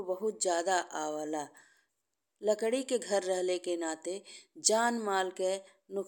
बहुत जादे आवला। लकड़ी के घर रहले के नाते जन माल के